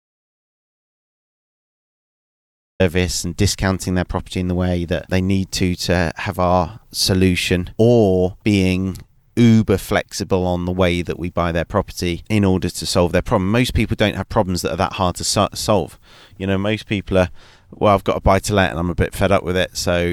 service and discounting their property in the way that they need to to have our solution or being uber flexible on the way that we buy their property in order to solve their problem. Most people don't have problems that are that hard to solve. You know, most people are well, I've got a buy to let and I'm a bit fed up with it, so